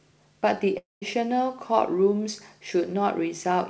but the additional court rooms should not result